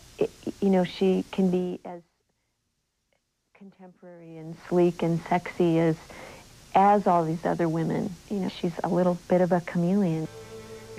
you know, she can be as contemporary and sleek and sexy as as all these other women. You know, she's a little bit of a chameleon.